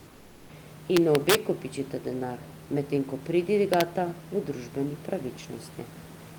In obe kopičita denar, medtem ko pridigata o družbeni pravičnosti.